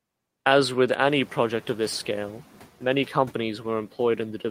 As with any project of this scale, many companies were employed in the